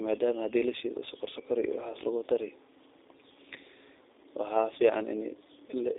madam hadi lashido sokor iyo waxas lugudarayo. Waxa fican